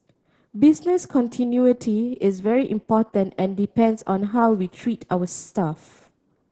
business continuity is very important and depends on how we treat our staff